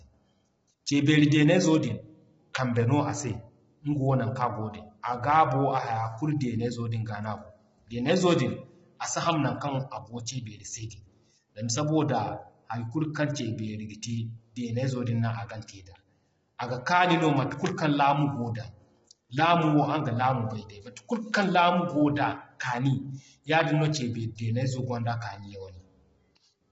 Ce Beeri deeney zo din kamba no a se nga wo naŋ kaŋ a goo din. A gaabo, a haya kulu deeney zo din ga n'a go. Deeney zo din a si ham naŋ kaŋ a goo Ce Beeri se din zama saboda hay kulu kaŋ Ce Beeri ga te, deeney zo din no a gan te da. Aga kaanu no mate kulu kaŋ laamu goo da, laamu mo araŋ ga laamu bay day mate kulu kaŋ laamu goo da kaani, yaadin no Ce Beeri deeney zo gwanda kaani wane.